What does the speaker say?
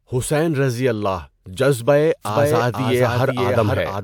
حسینؓ جذبۂ آزادئ ہر آدم ہے